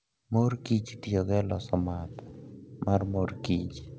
Mor kich itiyogo e loso math mar mor kich .